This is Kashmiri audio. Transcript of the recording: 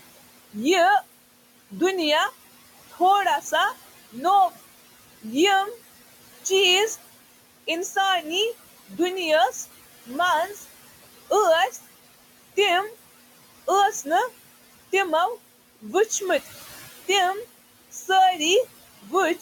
یہٕ دنیا چِھ تمن خاطرٕ نئو۔ تمو چِھ یم چیز گوڑنچ